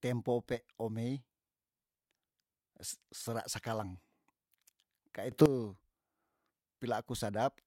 tempou pe omei sera sakalang ka itu pila ku sadap